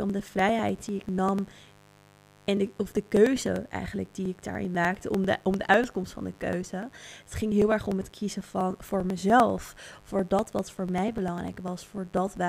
om de vrijheid die ik nam en of de keuze eigenlijk die ik daarin maakte, om de, om de uitkomst van de keuze. Het ging heel erg om het kiezen van, voor mezelf, voor dat wat voor mij belangrijk was, voor dat